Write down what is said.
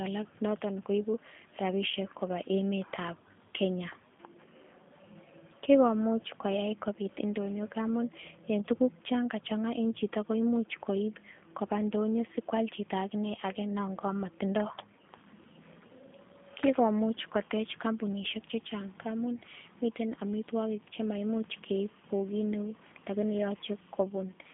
alak noton koibu rabisiek kobwa emetab Kenya. Kikomuch koyai kobit ndonyo ngamun en tuguk chon kachang'a en chito koimuch koib koba ndonyo sikwal chito agine age nekamotindo. Kikomuch kotech kompunisiek chechang' ngamun miten omitwogik chemaimuch keib kou kit neu [cs lakini yoche kobun